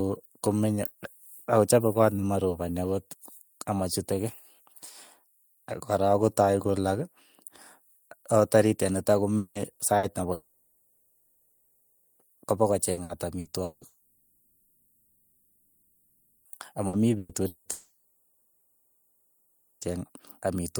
ko- komenye, ako chape koot nema roponi akot amachute kei, ak arook kotai kolak, ako tarityet nitok komenye sait nepo kopachengat amitwogik, amamii petut netos amitwogik